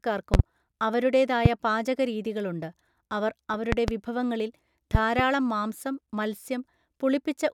അവരുടേതായ പാചകരീതികളുണ്ട്, അവർ അവരുടെ വിഭവങ്ങളിൽ ധാരാളം മാംസം, മത്സ്യം, പുളിപ്പിച്ച